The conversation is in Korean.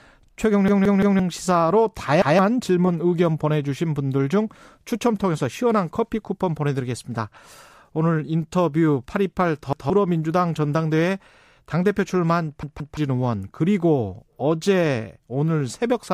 최경령의 최강 시사로 다양한 질문 의견 보내주신 분들 중 추첨 통해서 시원한 커피 쿠폰 보내드리겠습니다. 오늘 인터뷰 828 더불어민주당 전당대회 당대표 출마한 박용진 의원 그리고 어제 오늘 새벽